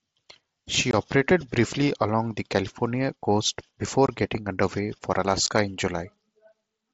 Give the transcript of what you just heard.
She operated briefly along the California coast before getting underway for Alaska in July.